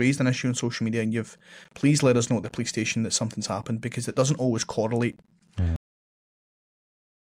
raised an issue on social media and you've, please let us know at the police station that something's happened because it doesn't always correlate. Mm.